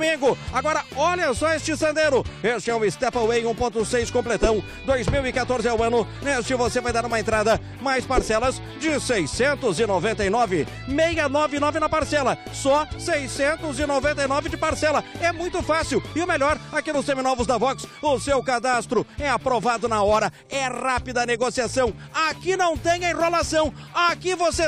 domingo. Agora, olha só este sandeiro, este é o Stepaway 1.6 completão, 2014 é o ano, neste você vai dar uma entrada, mais parcelas de 699 699 na parcela. Só 699 de parcela. É muito fácil. E o melhor, aqui nos Seminovos da Vox, o seu cadastro é aprovado na hora. É rápida a negociação. Aqui não tem enrolação. Aqui você